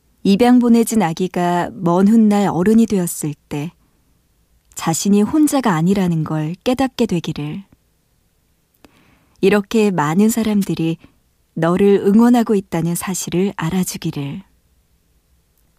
입양 보내진 아기가 먼 훗날 어른이 되었을 때 자신이 혼자가 아니라는 걸 깨닫게 되기를. 이렇게 많은 사람들이 너를 응원하고 있다는 사실을 알아주기를.